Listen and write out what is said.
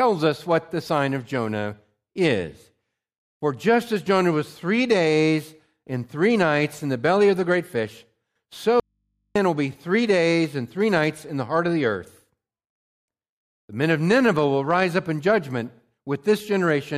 tells us what the sign of Jonah is. For just as Jonah was three days and three nights in the belly of the great fish, so Man will be three days and three nights in the heart of the earth. The men of Nineveh will rise up in judgment with this generation